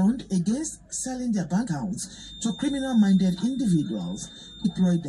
warned against selling their bank accounts to criminal minded individuals deploy them